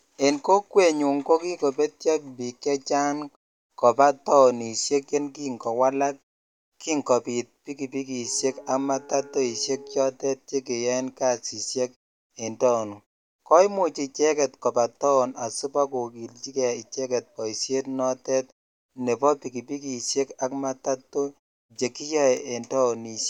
En kokwenyuny ko kikopetyo bik chechang koba townishek yekin kowalak kin kopit pikipikishek aka matatoishek chotet chekeyoe kasishek en town komuch icheket koba town asibokokiljigee icheket boishet notet nebo pikipikishek ak matato chekiyoe en townishek